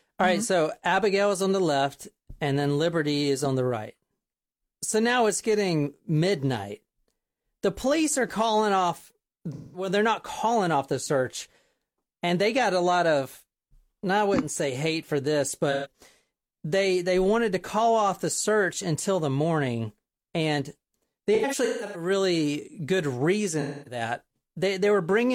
All right, mm-hmm. so Abigail is on the left and then Liberty is on the right. So now it's getting midnight. The police are calling off they're not calling off the search, and they got a lot of. Now I wouldn't say hate for this, but they they wanted to call off the search until the morning, and they actually had a really good reason that. They they were bringing